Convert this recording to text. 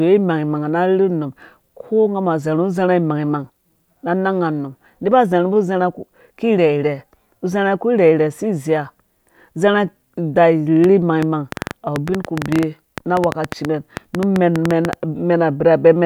dzowe mangmang na rherhe num ko nga mɔ zharha zharha imangmang na nang nag num nuba zharhu mbi uzharhã ki rheirhe uzharha ki rherhe si zeiya zharha idaa rherhe imangmang awu. ubin ku biwe na wekaci mɛn nu mɛn mɛn abirhabe mɛn